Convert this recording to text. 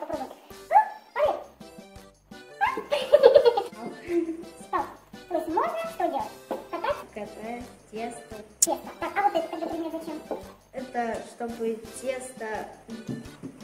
уже тесто. Тесто. А вот это, например, зачем? Это чтобы тесто...